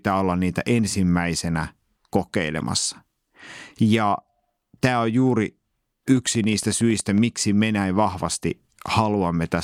pitää olla niitä ensimmäisenä kokeilemassa. Ja tämä on juuri yksi niistä syistä, miksi me näin vahvasti haluamme tässä